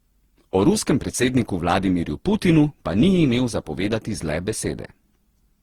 O ruskem predsedniku Vladimirju Putinu pa ni imel za povedati zle besede.